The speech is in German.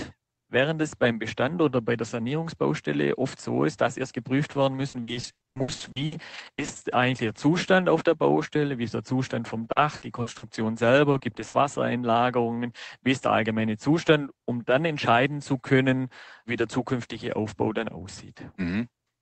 Während es beim Bestand oder bei der Sanierungsbaustelle oft so ist, dass erst geprüft werden müssen, wie ist muss, wie ist eigentlich der Zustand auf der Baustelle, wie ist der Zustand vom Dach, die Konstruktion selber, gibt es Wassereinlagerungen, wie ist der allgemeine Zustand, um dann entscheiden zu können, wie der zukünftige Aufbau dann aussieht. Mhm.